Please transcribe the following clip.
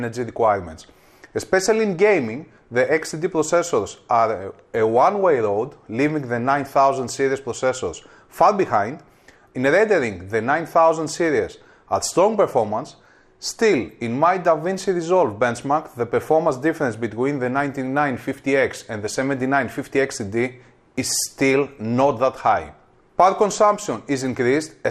energy requirements. Especially in gaming, the X3D processors are a one-way road, leaving the 9000 series processors far behind. In rendering the 9000 series at strong performance, still, in my DaVinci Resolve benchmark, the performance difference between the 9950X and the 7950X3D is still not that high. Power consumption is increased,